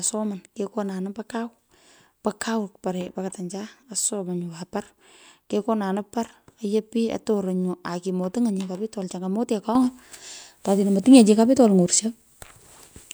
kekonanin ombo kau po kau pare, po katancha, asomo nyu par, kekonunin par ayop, atoron nyo aki matiny’enye capital changamoto akony'a. ato otino motiny nye chi capital ngorsho,